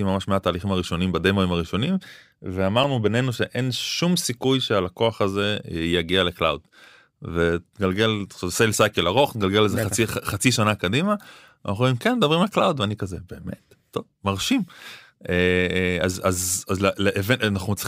ממש מהתהליכים הראשונים בדמוים הראשונים ואמרנו בינינו שאין שום סיכוי שהלקוח הזה אה, יגיע לקלאוד. ותגלגל סייל סייקל ארוך תגלגל איזה חצי חצי שנה קדימה אנחנו אומרים כן מדברים על קלאוד ואני כזה באמת טוב מרשים אה, אה, אז אז אז לאבן, אנחנו צריכים